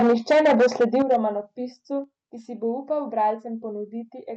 nihče ne bo sledil romanopiscu, ki si bo upal bralcem ponuditi